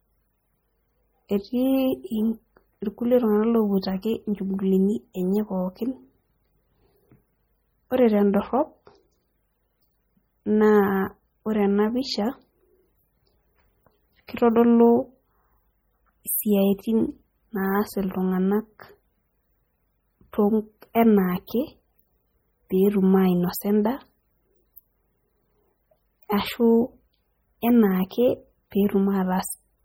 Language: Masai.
etii irkulie tunganak oopoito ake nchugulini. ore tedorop naa ore ena pisha kitodolu istiatin naasi iltunganak anaake peetum ainosa edaa, ashu anaake peetum ataas